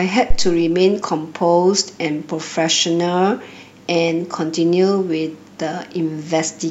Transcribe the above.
had to remain composed and professional and continue with the investigation